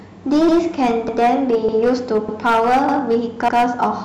this can then be used to power vehicles or